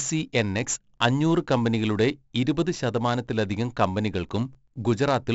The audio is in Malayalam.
സിഎൻഎക്സ് അഞ്ഞൂറ് കമ്പനികളുടെ ഇരുപത് ശതമാനത്തിലധികം കമ്പനികൾക്കും ഗുജറാത്തിൽ